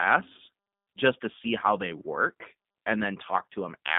class just to see how they work and then talk to them